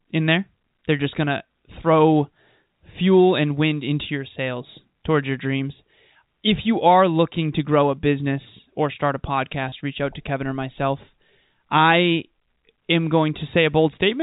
in there. They're just going to throw fuel and wind into your sails towards your dreams. If you are looking to grow a business or start a podcast, reach out to Kevin or myself. I am going to say a bold statement.